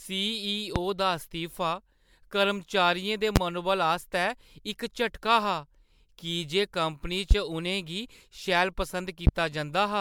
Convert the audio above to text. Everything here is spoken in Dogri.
सी.ई.ओ. दा इस्तीफा कर्मचारियें दे मनोबल आस्तै इक झटका हा की जे कंपनी च उʼनें गी शैल पसंद कीता जंदा